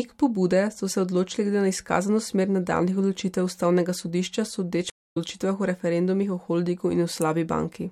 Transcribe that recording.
pobude so se odločili glede na izkazano smer nadaljnjih odločitev ustavnega sodišča sodeč odločitvah o referendumih o holdingu in o slabi banki.